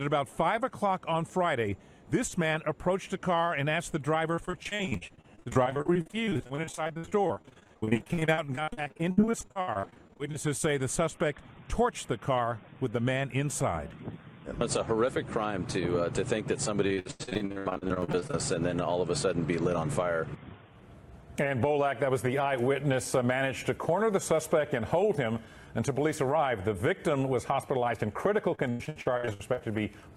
at about 5 o'clock on Friday, this man approached a car and asked the driver for change. The driver refused and went inside the store. When he came out and got back into his car, witnesses say the suspect torched the car with the man inside. It's a horrific crime to uh, to think that somebody is sitting there minding their own business and then all of a sudden be lit on fire. And Bolak, that was the eyewitness, uh, managed to corner the suspect and hold him until police arrived. The victim was hospitalized in critical condition. Charges are expected to be